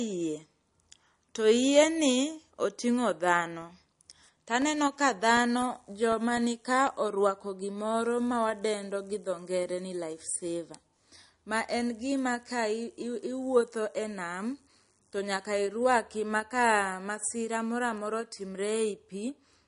yie to yie ni oting'o dhano taneno ka dhano joma nika orwako gimoro ma wadendo gi dho ngere ni life saver ma en gima ka i iwuotho enam to nyaka irwaki maka masira moramora otimre eii pii